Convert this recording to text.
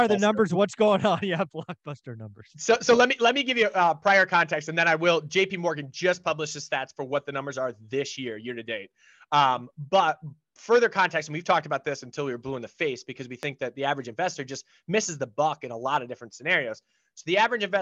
the numbers? What's going on? Yeah, blockbuster numbers. So so let me let me give you uh, prior context, and then I will. J.P. Morgan just published the stats for what the numbers are this year, year to date. Um, but further context, and we've talked about this until we were blue in the face because we think that the average investor just misses the buck in a lot of different scenarios. So the average investor